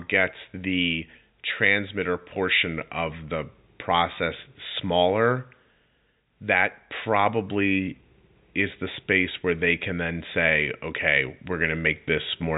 gets the transmitter portion of the process smaller, that probably is the space where they can then say, okay, we're going to make this more